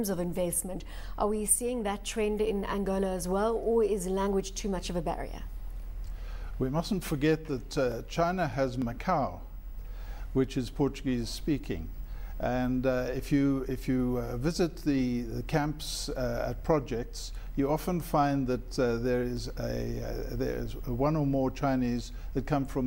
of investment. Are we seeing that trend in Angola as well, or is language too much of a barrier? We mustn't forget that uh, China has Macau, which is Portuguese speaking. And uh, if you, if you uh, visit the, the camps uh, at projects, you often find that uh, there, is a, uh, there is one or more Chinese that come from